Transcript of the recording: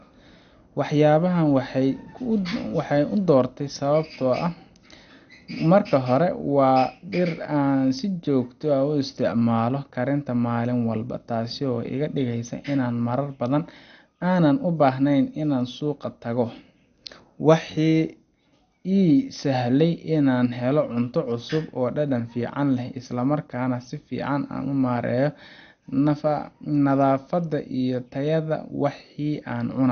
Waxyaabahan waxaan u doortay sababo dhowr ah. Marka hore, waa dhir aan si joogto ah uga isticmaalo karinta maalin walba, taas oo iga dhigeysa inaan marar badan aanan u baahnayn in aan suuqa tago. Waxay ii sahlayaan inaan helo cunto cusub oo dhadhan fiican leh, isla markaana aan si fiican u maareeyo nadaafadda iyo tayada wixii aan